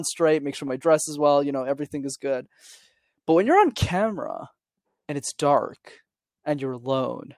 straight, make sure my dress is well, you know, everything is good. But when you're on camera and it's dark and you're alone